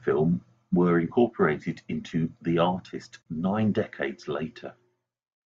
film were incorporated into "The Artist" nine decades later.